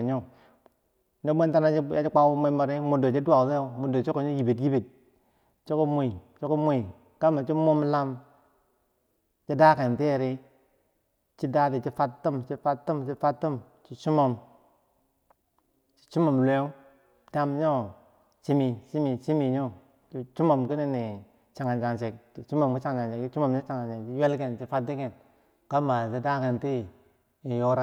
dati, Murdo cha dowautiye iber yiber cho mumdi cho dati, cho fatim, cho, fatim, chi chimun luwem. damyo simi simiyo. sumauki chang change chang change chiyek yadda chadakenti yorak